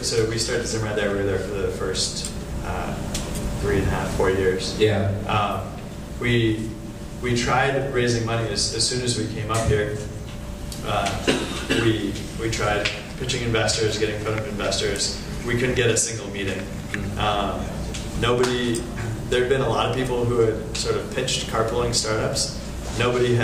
so we started somewhere there, we were there for the first uh, three and a half, four years. Yeah. Um, we, we tried raising money as, as soon as we came up here. Uh, we, we tried pitching investors, getting in front of investors. We couldn't get a single meeting. Hmm. Um, nobody, there had been a lot of people who had sort of pitched carpooling startups. Nobody had